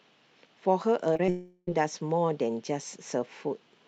for her A restaurant does more than just serve food